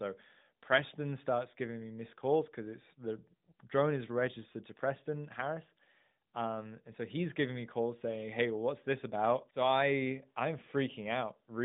so Preston starts giving me missed calls because it's the drone is registered to Preston Harris. Um, and so he's giving me calls saying, "Hey, well, what's this about?" So I I'm freaking out,